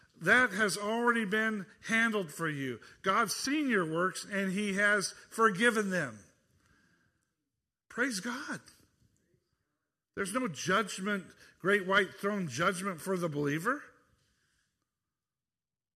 that has already been handled for you. God's seen your works and he has forgiven them. Praise God. There's no judgment, great white throne judgment for the believer.